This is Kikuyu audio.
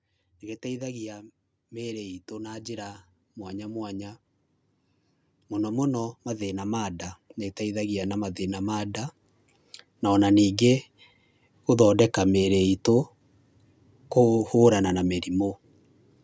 Nĩgĩteithagia mĩĩrĩ itu na njĩra mwanya mwanya, mũno mũno mathĩna ma nda. Nĩĩteithagia na mathina ma nda, no na ningĩ gũthondeka mĩĩrĩ itũ kũhũrana na mĩrimũ.